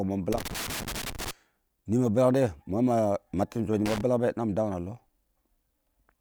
kɔ mɔ mɪ bɪlang nɪ ma bilange nɪ ma mattiishɔ, nɪ ma bɪlang bɔ, nami daam wangɪn a lɔ